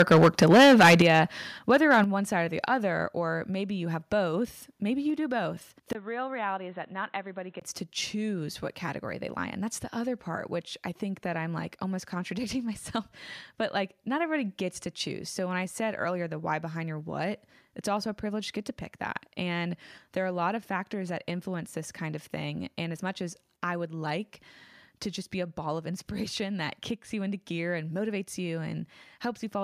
or work to live idea, whether on one side or the other, or maybe you have both, maybe you do both. The real reality is that not everybody gets to choose what category they lie in. That's the other part, which I think that I'm like almost contradicting myself, but like not everybody gets to choose. So when I said earlier the why behind your what, it's also a privilege to get to pick that. And there are a lot of factors that influence this kind of thing. And as much as I would like, to just be a ball of inspiration that kicks you into gear and motivates you and helps you follow